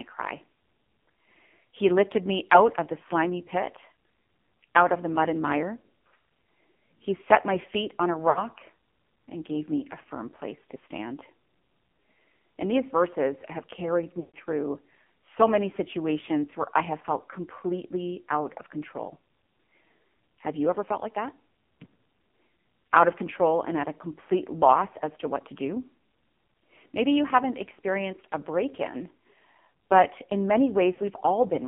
cry. He lifted me out of the slimy pit, out of the mud and mire. He set my feet on a rock and gave me a firm place to stand. And these verses have carried through so many situations where I have felt completely out of control. Have you ever felt like that? Out of control and at a complete loss as to what to do? Maybe you haven't experienced a break in, but in many ways, we've all been